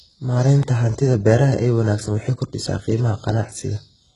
Maareynta hantida beeraha ee wanaagsan waxay kordhisaa qiimaha ganacsiga.